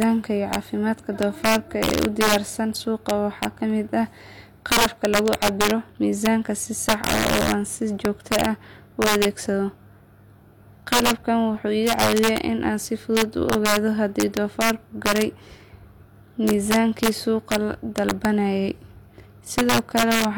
miisaanka iyo caafimaadka doofaarka ee u diyaarsanaanta suuqa waxaa ka mid ah qalabka lagu cabbiro miisaanka si sax ah oo aan si joogto ah u adeegsado. Qalabkan wuxuu iga caawiyaa in aan si fudud u oggaado haddii doofaarku gaaray miisaankii suuqu dalbanayay. Sidoo kale waxaan